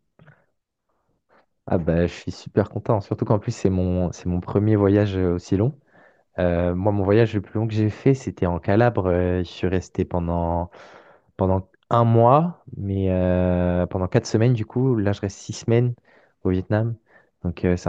Ah bah, je suis super content, surtout qu'en plus, c'est mon, c'est mon premier voyage euh, aussi long. Euh, moi, mon voyage le plus long que j'ai fait, c'était en Calabre. Euh, je suis resté pendant, pendant un mois, mais euh, pendant quatre semaines, du coup. Là, je reste six semaines au Vietnam. Donc, euh, c'est